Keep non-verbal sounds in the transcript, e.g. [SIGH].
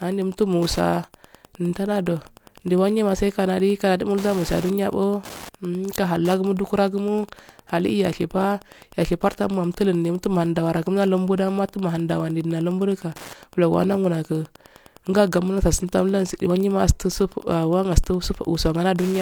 ahdi mutu musa huntadedo ndu wanye ma sai kanadi karnadi ye nulzaabumo adumiysbo [HESITATION] muta haladu rogumo halye yukepa yashepa takno mutulundi mutunly ndawargu muldanlu du garkan ndali nomburaka bulan nowanyiu ndi gu ngagamu nasatu nadugulyi ma astufu wan astufu wasa yandunyal